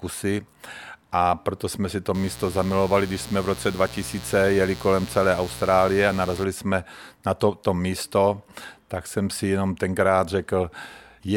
kusy a proto jsme si to místo zamilovali, když jsme v roce 2000 jeli kolem celé Austrálie a narazili jsme na to, to místo, tak jsem si jenom tenkrát řekl,